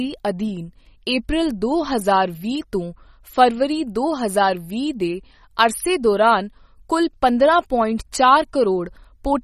ਅਧੀਨ ਅਪ੍ਰੈਲ ਦੋ ਹਜ਼ਾਰ ਵੀਹ ਤੋਂ ਫਰਵਰੀ, ਦੋ ਹਜ਼ਾਰ ਵੀਹ ਦੇ ਅਰਸੇ ਦੌਰਾਨ ਕੁਲ ਪੰਦਰਾਂ ਪੋਇੰਟ ਚਾਰ ਕਰੋੜ